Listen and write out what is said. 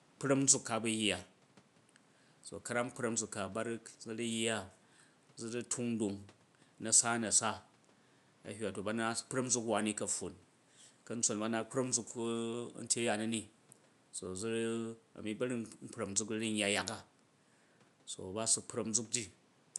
yya ka̱ram kprang zuk ka, zu ru yya, zuru tung ndung, na̱sa-na̱sa a̱ hywa to ba naot kpram zuk wani ka̱ppfun, ka̱ntson bana kpram zuk a̱ntye yanini so zu, a̱nu ba ru nkpram zuk zu ru nyya yak a, so ba su kpram zuk ji